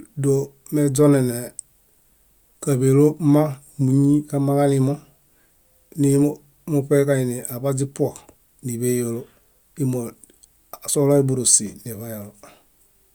Dó maźonene káḃelo mma múñi kamãġalimo nimuṗeġaini aḃaźipuo níḃeyolo ímo asohulayo bórosi niḃayolo.